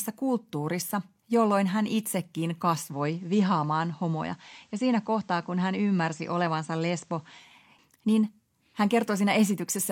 kulttuurissa, jolloin hän itsekin kasvoi vihaamaan homoja. Ja siinä kohtaa, kun hän ymmärsi olevansa lesbo, niin hän kertoi siinä esityksessä,